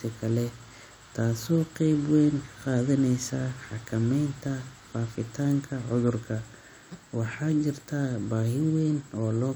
kale taaso qeb weyn kaqadaneysa xakameynta faafitanka cudurka, waxa jirta baahi weyn oo